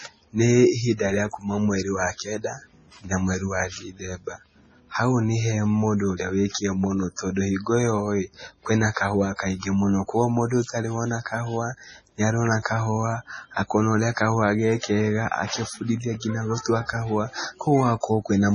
nĩ ihinda rĩa kuma mweri wa kenda na mweri wa ndithemba. Hau nĩ he mũndũ ũrĩa wĩ kĩo mũno tondũ hingo ĩyo-ĩ, kwĩna kahũa kaingĩ mũno. Kuoguo mũndũ ũtarĩ wona kahũa nĩarona kahũa, akona ũrĩa kahũa ge kega, agebundithia kinya gũtua kahũa kũu gũgakorwo kwĩna